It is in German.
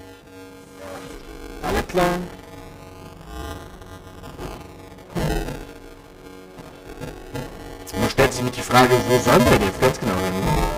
Alles klar. Nur stellt sich mich die Frage, wo sollen wir denn jetzt ganz genau hin?